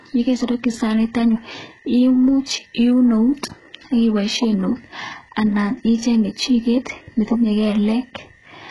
akiamishee